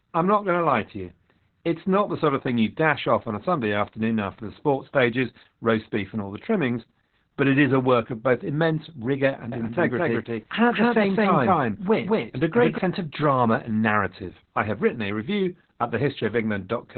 I'm not going to lie to you, it's not the sort of thing you dash off on a Sunday afternoon after the sports pages, roast beef, and all the trimmings, but it is a work of both immense rigour and integrity, and at the same time, wit and a great sense of drama and narrative. I have written a review at thehistoryofengland.co.uk